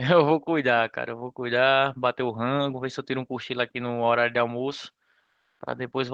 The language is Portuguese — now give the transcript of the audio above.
Eu vou cuidar, cara. Eu vou cuidar, bater o rango, ver se eu tiro um cochilo aqui no horário de almoço, pra depois